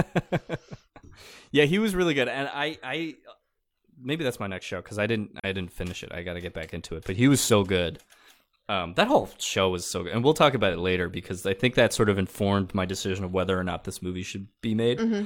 yeah, he was really good, and I I maybe that's my next show because I didn't I didn't finish it. I got to get back into it, but he was so good. Um, that whole show was so good, and we'll talk about it later because I think that sort of informed my decision of whether or not this movie should be made. Mm-hmm.